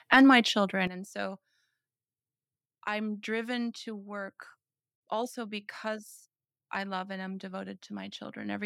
and my children. And so I'm driven to work also because I love and I'm devoted to my children.